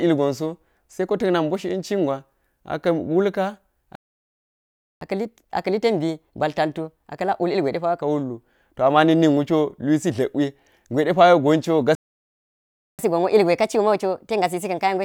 ilgwa̱nso saiko takna̱k bosh yenci gwa aka̱ wulka, akali akali tennba̱l tantu alak wul ilgweɗepa̱ wai gonjo ga̱sigonw ilgwe ka̱ciu maucho ten gasisika̱n ka̱ ya